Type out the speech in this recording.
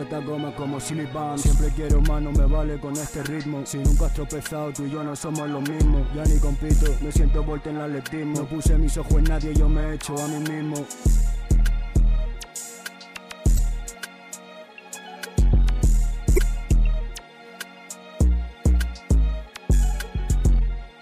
esta goma como Siliban Siempre quiero mano, me vale con este ritmo Si nunca has tropezado tú y yo no somos lo mismo. Ya ni compito, me siento vuelta en la atletismo. No puse mis ojos en nadie, yo me echo a mí mismo.